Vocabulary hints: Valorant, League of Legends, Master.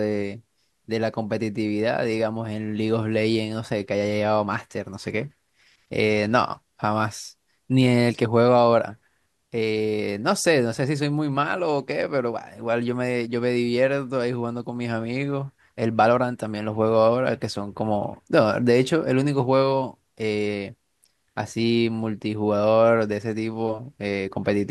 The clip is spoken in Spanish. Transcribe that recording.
de, de la competitividad, digamos, en League of Legends, no sé, que haya llegado a Master, no sé qué. Eh, no, jamás, ni en el que juego ahora. Eh, no sé, no sé si soy muy malo o qué, pero bah, igual yo me, yo me divierto ahí jugando con mis amigos. El Valorant también lo juego ahora, que son como, no, de hecho, el único juego... eh, así multijugador de ese tipo eh, competitivo